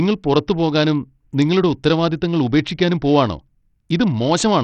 നിങ്ങൾ പുറത്തുപോകാനും നിങ്ങളുടെ ഉത്തരവാദിത്തങ്ങൾ ഉപേക്ഷിക്കാനും പോവാണോ? ഇത് മോശമാണ്.